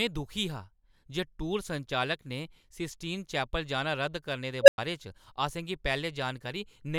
में दुखी हा जे टूर संचालक ने सिस्टीन चैपल जाना रद्द करने दे बारे च असें गी पैह्‌लें जानकारी